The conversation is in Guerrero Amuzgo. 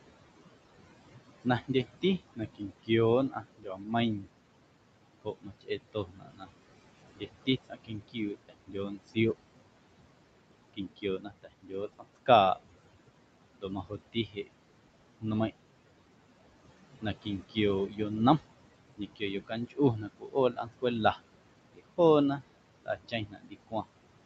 Na jndyeti na quinquiooꞌ nnꞌaⁿ ndyuaameiiⁿ joꞌ machꞌeetonaꞌ na jndyeti tsꞌaⁿ quinquiuuꞌ ta̱jndyooꞌ ntsioꞌ, quinquiooꞌna ta̱jndyooꞌ tsꞌoomtscaaꞌ ndoꞌ majoꞌti jeꞌ nmeiⁿꞌ na quinquiooꞌ yonom ñequio yocanchꞌu na cwiꞌoo lꞌaantscwela ee joona nntsꞌaacheⁿnaꞌ ndicwaⁿ